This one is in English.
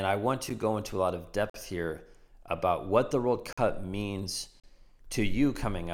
I want to go into a lot of depth here about what the World Cup means to you coming